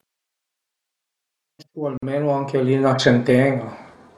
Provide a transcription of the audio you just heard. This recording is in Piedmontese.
Pensu almenu anche li 'na sentena